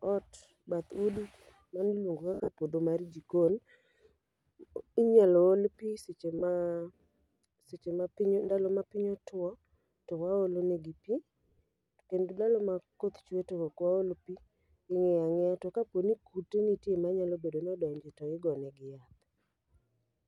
ot, bath udi, mano iluongo kaka puodho mar jikon. Inyalo ol pi seche ma seche ma piny ndalo ma piny otwo to waolo negi pi. Kendo ndalo ma koth chwe to ok waol pi, iwe aweya, to kapo ni kute nitie ma nyalo bedo nodonje to igone gi yath.